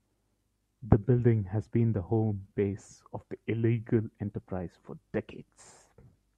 The building has been the home base of the illegal enterprise for decades.